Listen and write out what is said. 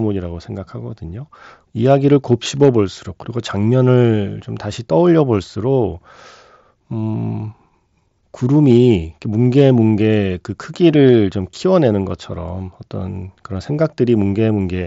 결과물이라고 생각하거든요. 이야기를 곱씹어 볼수록 그리고 장면을 좀 다시 떠올려 볼수록 음 구름이 뭉게뭉게 그 크기를 좀 키워내는 것처럼 어떤 그런 생각들이 뭉게뭉게